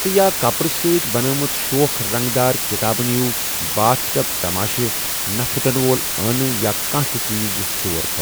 یا كپرٕ سۭتۍ بناوِمٕژٕ شوخ رنگدار كِتابہٕ نِیو، باتھ ٹب تماشہِ، نہٕ پھُٹن وول ٲنہٕ یا كانہہ تہِ چیز یُس شور كرِ